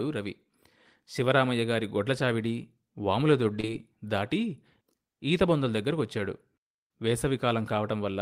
రవి శివరామయ్య గారి గొడ్లచావిడి వాముల దొడ్డి దాటి ఈతబొందల దగ్గరకు వచ్చాడు వేసవికాలం కావటం వల్ల